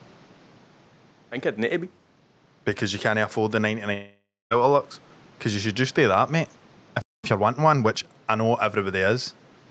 I think I'd need to be because you can't afford the 99 belt Beltrlux. Because you should just do that, mate. If you're wanting one, which I know everybody is